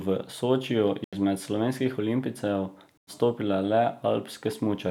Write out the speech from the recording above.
v Sočiju izmed slovenskih olimpijcev nastopile le alpske smučarke.